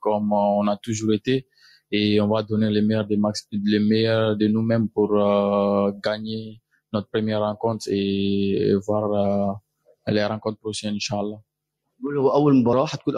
comme on a toujours été. Et on va donner le meilleur de, max, de nous-mêmes pour euh, gagner notre première rencontre et, voir euh, الايران كونت بروسيا ان شاء الله بيقول هو اول مباراه هتكون